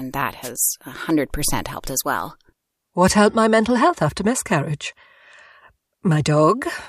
and that has 100% helped as well. What helped my mental health after miscarriage? My dog,